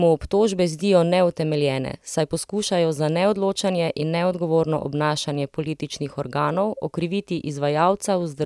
mu obtožbe zdijo neutemeljene, saj poskušajo za neodločanje in neodgovorno obnašanje političnih organov okriviti izvajalca